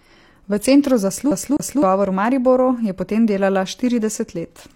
V Centru za sluh govor v Mariboru je potem delala štirideset let.